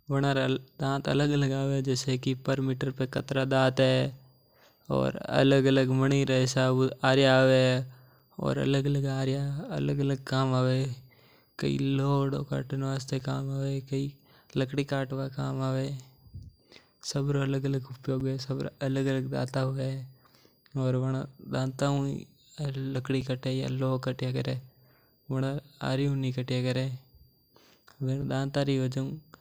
में लेया